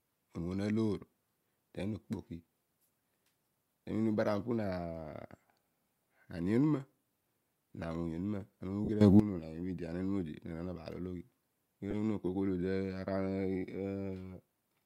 mo õmõon aloor, umiin ubaran po ani onuma na awuny onuma. Ani ughiraan kua ka ani onuma na awuny onuma ana umina ughiran kua pa ana baal ologhi. Ana ughira unoon koiy koiy lo di ta aroiu